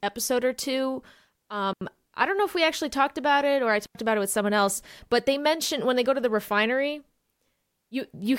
episode or two. Um, I don't know if we actually talked about it or I talked about it with someone else, but they mentioned when they go to the refinery, you you